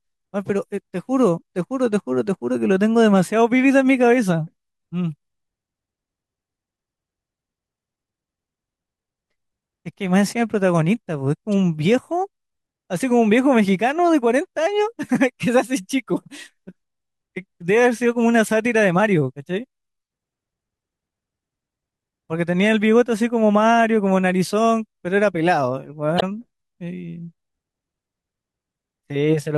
Bueno, pero eh, te juro, te juro, te juro, te juro que lo tengo demasiado vivido en mi cabeza. Mm. Es que más encima el protagonista, pues, es como un viejo, así como un viejo mexicano de 40 años, que se hace chico. Eh, Debe haber sido como una sátira de Mario, ¿cachai? Porque tenía el bigote así como Mario, como narizón, pero era pelado, el weón. Y- Sí, se